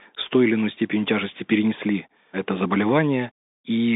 с той или иной степенью тяжести перенесли это заболевание, и